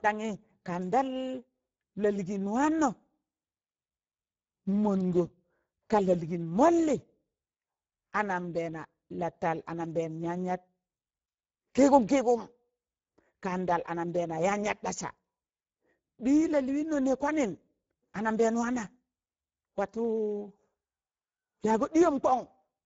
ɗanyị kandal lalịịn waanọ, n mọndgọ ka lalịịn mọllị anambẹẹna la tal ananambẹẹnyaan yat kịịgụm kịịgụm, kaandal anambẹẹna yaan yat ɗasa, bị lalịịnnọ nẹ kwanịn, anam bẹẹn wana watụ yaagọ ɗịyọm kọn,